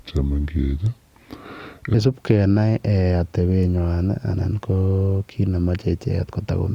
supkenai atebet nywaany and tuguug chemachei ichegeet kotako